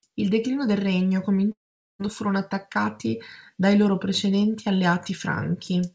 Il declino del regno cominciò quando furono attaccati dai loro precedenti alleati franchi.